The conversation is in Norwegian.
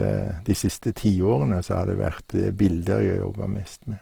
De siste tiårene så har det vært bilder jeg har jobba mest med.